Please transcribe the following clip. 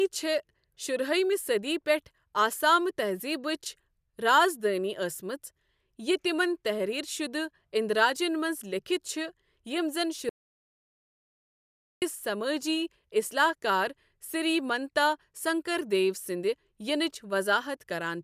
چھے٘ شُرہأمہِ صدی پٮ۪ٹھٕ آسٲمۍ تہزیبٕچ رازدٲنہِ ٲسمٕژ ، یہِ تِمن تحریر شُدٕ اندراجن منز لیكھِتھ چھٖ یِم زن اكِس سمٲجی اِصلاحكار سری منتا سنكر دیو سٕندِ ینٕچ وضاحت كران